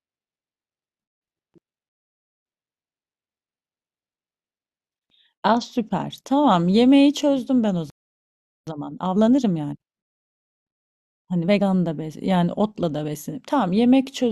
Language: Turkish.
Ah süper. Tamam yemeği çözdüm ben o zaman. Avlanırım yani. Hani vegan da bes yani otla da beslenip tamam yemek